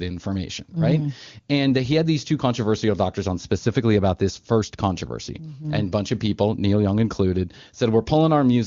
information, mm-hmm. right? Mm. And he had these two controversial doctors on specifically about this first controversy, mm-hmm. and a bunch of people, Neil Young included, said we're pulling our music